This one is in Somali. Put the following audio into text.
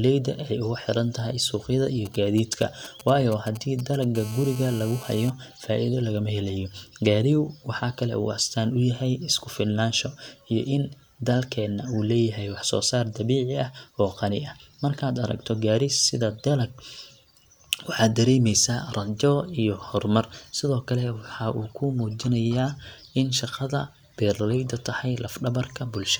beeraleyda ay ugu xirantahay suuqyada iyo gaadiidka, waayo haddii dalagga guriga lagu hayo faa’iido lagama helayo. Gaarigu waxa kale oo uu astaan u yahay isku filnaansho iyo in dalkeenna uu leeyahay waxsoosaar dabiici ah oo qani ah. Markaad aragto gaari sida dalag, waxaad dareemaysaa rajo iyo horumar, sidoo kale waxay kuu muujinaysaa in shaqada beeraleydu tahay laf dhabarka bulshada.